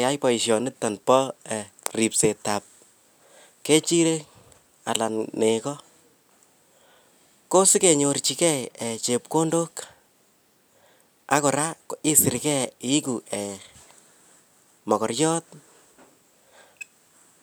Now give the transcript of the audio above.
boishoniton bo ribset ab kechirek alan nego, ko sigenyorchigee chepkondook ak kora isirgee iigu mokoryoot